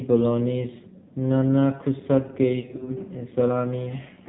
Bolognese Nanakusa Gayu and Salami